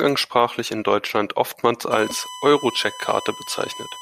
umgangssprachlich in Deutschland oftmals als Eurocheque-Karte bezeichnet.